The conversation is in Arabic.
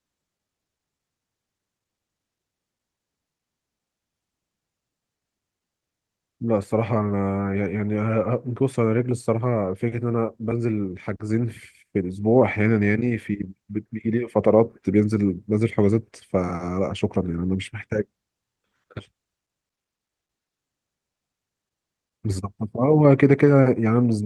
لا الصراحة أنا يعني آه، بص أنا رجلي الصراحة فكرة إن أنا بنزل حاجزين في الأسبوع أحيانا يعني في بيجي لي فترات بينزل بنزل حجازات فلا شكرا يعني أنا مش محتاج بالظبط فهو كده كده يعني أنا بالنسبة